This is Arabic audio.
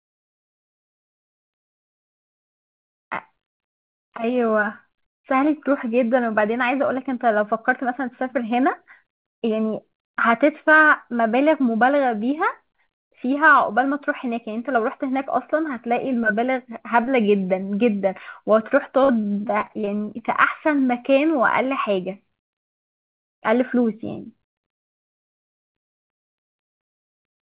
أ- ايوه سهل تروح جدا وبعدين عايزه اقولك انت لو فكرت مثلا تسافر هنا يعني هتدفع مبالغ مبالغه بيها فيها عقبال ما تروح هناك يعني انت لو رحت هناك اصلا هتلاقي المبالغ هبلة جدا جدا وهتروح تقعد يعني في احسن مكان واقل حاجة اقل فلوس يعني